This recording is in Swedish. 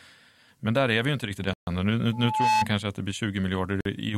Men där är vi ju inte riktigt ännu. Nu, nu, nu tror man kanske att det blir 20 miljarder i